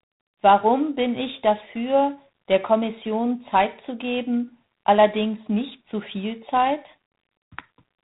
Warum bin ich dafür, der Kommission Zeit zu geben allerdings nicht zu viel Zeit?